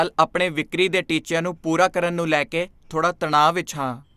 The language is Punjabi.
ਆਪਣੇ ਵਿਕਰੀ ਦੇ ਟੀਚਿਆਂ ਨੂੰ ਪੂਰਾ ਕਰਨ ਨੂੰ ਲੈ ਕੇ ਥੋੜ੍ਹਾ ਤਣਾਅ ਵਿੱਚ ਹਾਂ।